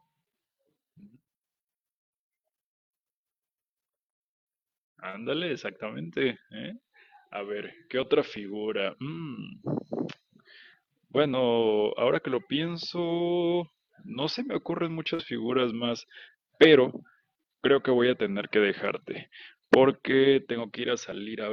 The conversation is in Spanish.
Ándale, exactamente, ¿eh? A ver, ¿qué otra figura? Mm, bueno, ahora que lo pienso, no se me ocurren muchas figuras más, pero Creo que voy a tener que dejarte, porque tengo que ir a salir